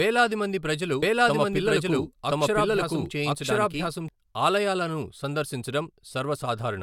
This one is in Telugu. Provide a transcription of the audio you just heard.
వేలాది మంది ప్రజలు తమ పిల్లలకు అక్షరాభ్యాసం చేయించడానికి ఆలయాలను సందర్శించడం సర్వసాధారణం.